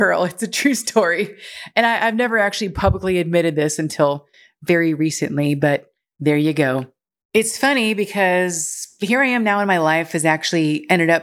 girl. It's a true story. And I, I've never actually publicly admitted this until very recently, but there you go. It's funny because here I am now in my life has actually ended up